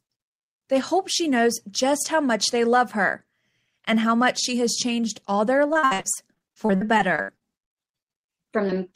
They hope she knows just how much they love her and how much she has changed all their lives for the better. From the